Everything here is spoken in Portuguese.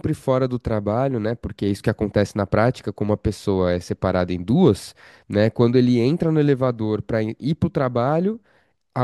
fora do trabalho, né? Porque é isso que acontece na prática, como a pessoa é separada em duas, né? Quando ele entra no elevador para ir para o trabalho a